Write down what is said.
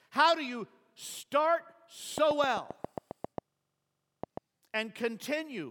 How do you start so well and continue